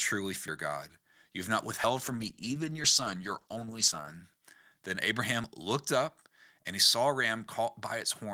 truly fear God you have not withheld from me even your son, your only son. Then Abraham looked up, and he saw a ram caught by its horns